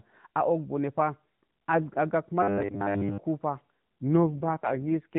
a og bone pa, a gpap mariya na yirku pah, nok baaka ak